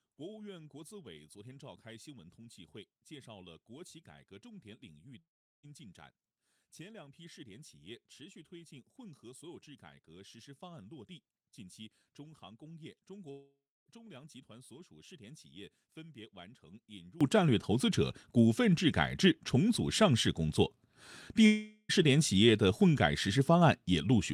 国务院国资委昨天召开新闻通气会，介绍了国企改革重点领域新进展。前两批试点企业持续推进混合所有制改革实施方案落地。近期，中航工业、中国中粮集团所属试点企业分别完成引入战略投资者、股份制改制、重组上市工作。第试点企业的混改实施方案也陆续